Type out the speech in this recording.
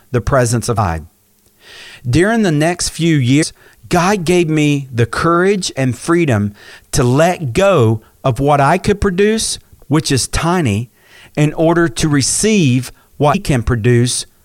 the presence of God. During the next few years, God gave me the courage and freedom to let go of what I could produce, which is tiny, in order to receive what can produce,